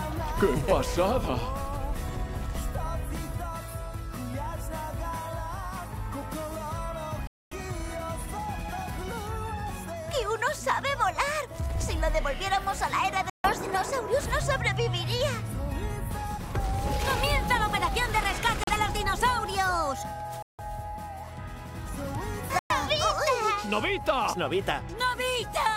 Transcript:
¡Qué pasada! ¡Y uno sabe volar! Si lo devolviéramos a la era de los dinosaurios, no sobreviviría. ¡Comienza la operación de rescate de los dinosaurios! ¡Novita! ¡Novita! ¡Novita! ¡Novita!